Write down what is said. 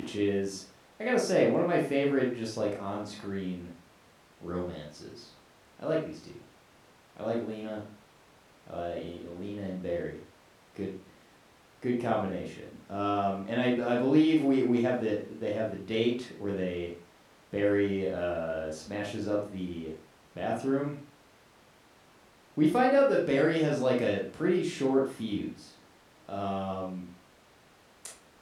is I gotta say one of my favorite just like on screen romances. I like these two. I like Lena, uh, Lena and Barry. Good, good combination. Um, and I, I believe we, we have the they have the date where they Barry uh, smashes up the bathroom. We find out that Barry has like a pretty short fuse. Um,